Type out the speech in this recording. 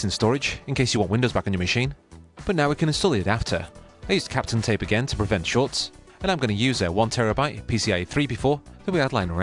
in storage in case you want Windows back on your machine, but now we can install the adapter. I used Kapton Tape again to prevent shorts, and I'm going to use a 1TB PCIe 3 before that we had lying